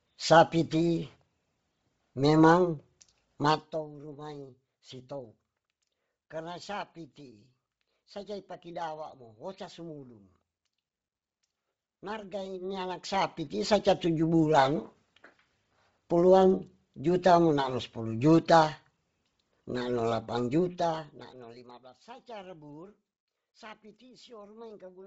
Sapi tii memang ma tou rumai si tou karna sapi tii sajai paki dawa mo wo ca sumu du nargai nyanak sapi ti sa ca tuju bulan puluan juta munaan spulu juta nano lapang juta nano lima blas sa ca rebur sapi ti sio rumain ka